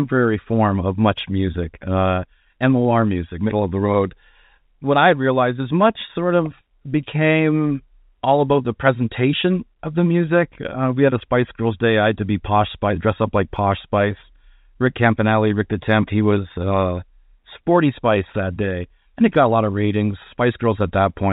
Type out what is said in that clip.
contemporary form of Much Music, uh, MOR music, middle of the road. What I had realized is Much sort of became all about the presentation of the music. Uh, we had a Spice Girls Day. I had to be Posh Spice, dress up like Posh Spice. Rick Campanelli, Rick the Temp, he was uh, Sporty Spice that day. And it got a lot of ratings. Spice Girls at that